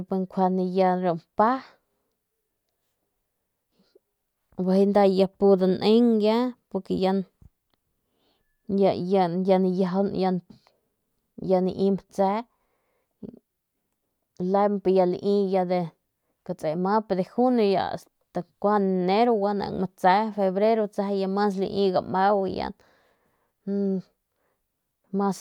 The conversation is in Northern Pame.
nkjuende ya mpa bejei ya nda pu danin porque ya ni mtse lemp junio gua nam mtse febrero tseje mas lii gmau